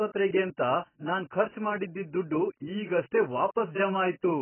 ಆಸ್ಪತ್ರೆಗೇಂತ ನಾನ್ ಖರ್ಚ್ ಮಾಡಿದ್ದಿದ್ ದುಡ್ಡು ಈಗಷ್ಟೇ ವಾಪಸ್ ಜಮಾ ಆಯ್ತು!